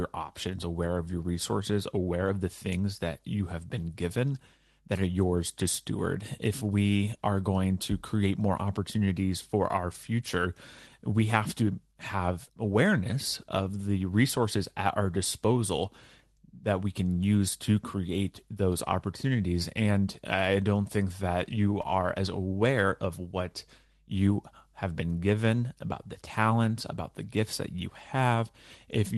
options, aware of your resources, aware of the things that you have been given that are yours to steward. If we are going to create more opportunities for our future, we have to have awareness of the resources at our disposal that we can use to create those opportunities. And I don't think that you are as aware of what you have been given, about the talents, about the gifts that you have, if